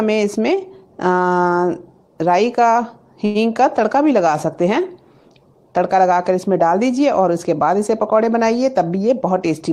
समय इसमें आ, राई का हींग का तड़का भी लगा सकते हैं तड़का लगाकर इसमें डाल दीजिए और उसके बाद इसे पकौड़े बनाइए तब भी ये बहुत टेस्टी